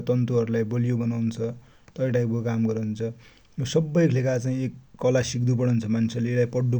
तन्तु हरु लाइ बलियो बनौन्छ तै टाइप को काम गरन्छ। सबै कि लेखा एक कला सिक्दु परन्छ, पडू